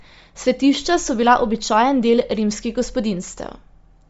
Svetišča so bila običajen del rimskih gospodinjstev.